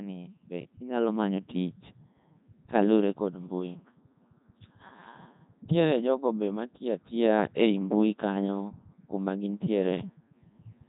ni be inyalo manyo tich kalure kod mbui, tiere jogo be ma tiyo atita ei mbui kanyo kuma gin tiere,